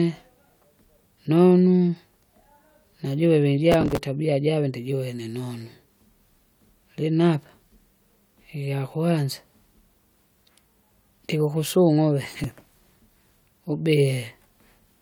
nonu, najuve vejangu itabia jave ndijiwene nonu, linapa, ikyakwanza, ndikukusung'u uve, ubihe,